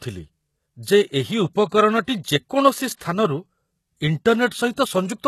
ନଥିଲି ଯେ ଏହି ଉପକରଣଟି ଯେକୌଣସି ସ୍ଥାନରୁ ଇଣ୍ଟର୍ନେଟ୍‌ ସହିତ ସଂଯୁକ୍ତ